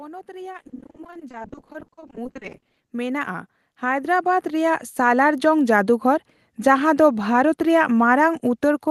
ᱯᱚᱱᱚᱛ ᱨᱮᱭᱟᱜ ᱧᱩᱢᱟᱱ ᱡᱟᱹᱫᱩᱜᱷᱚᱨ ᱠᱚ ᱢᱩᱫᱽᱨᱮ ᱢᱮᱱᱟᱜᱼᱟ ᱦᱟᱭᱫᱨᱟᱵᱟᱫ ᱨᱮᱭᱟᱜ ᱥᱟᱞᱟᱨ ᱡᱚᱝ ᱡᱟᱫᱩᱜᱷᱚᱨ, ᱡᱟᱦᱟᱸ ᱫᱚ ᱵᱷᱟᱨᱚᱛ ᱨᱮᱭᱟᱜ ᱢᱟᱨᱟᱝ ᱩᱛᱟᱹᱨ ᱠᱚ